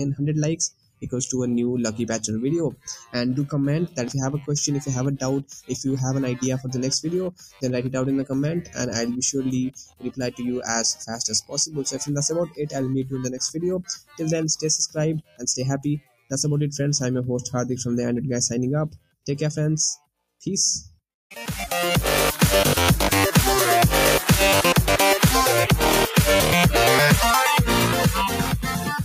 100 likes equals to a new lucky patcher video and do comment that if you have a question if you have a doubt if you have an idea for the next video then write it out in the comment and i'll be surely reply to you as fast as possible so friends that's about it i'll meet you in the next video till then stay subscribed and stay happy that's about it friends i'm your host hardik from the android guy signing up take care friends peace